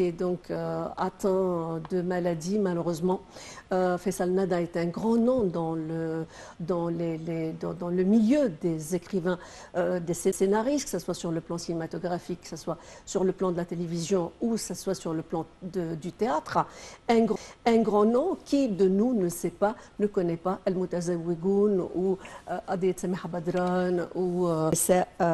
donc atteint de maladie malheureusement. Faisal Nada est un grand nom dans le dans, les, dans, le milieu des écrivains, euh, des scénaristes, que ce soit sur le plan cinématographique, que ce soit sur le plan de la télévision ou que ce soit sur le plan du théâtre, un grand nom qui de nous ne sait pas, ne connaît pas El mutazawigoun ou euh, Adiyat Badran ou euh, Nissa